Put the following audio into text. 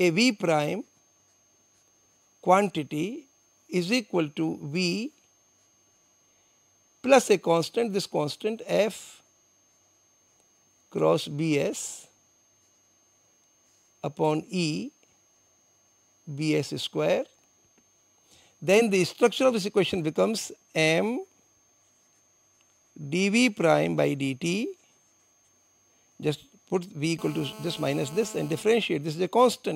a V prime quantity is equal to V plus a constant, this constant F cross Bs upon E Bs square. Then the structure of this equation becomes M dV prime by dt, just put v equal to this minus this and differentiate this is a constant